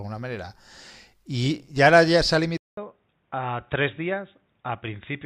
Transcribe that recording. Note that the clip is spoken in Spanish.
alguna manera. Y ya ahora ya se ha limitado a tres días a principio